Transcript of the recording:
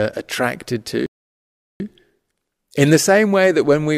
attracted to, in the same way that when we